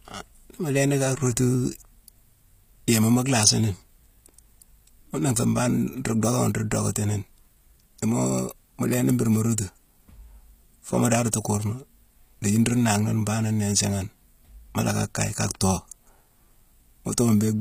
Han ni mu lééni ka rootu yééma mu lhasini, ghuna nfé mbane nruu dhockan ruu dhockatini ni. Timoo mu lééni mbhuuru mu rootu, foo mu daadati kurma. Ndéji nruu nangh ni mbanangh né nsiighane, mu locka kaye kaa thoo. Mu toowume mbéghine